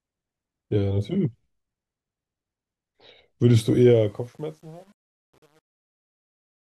Ja, natürlich. Würdest du eher Kopfschmerzen haben oder Halsschmerzen haben?